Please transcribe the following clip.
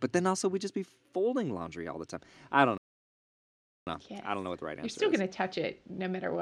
but then also we just be folding laundry all the time. I don't know. Yes. I don't know what the right answer. You're still going to touch it no matter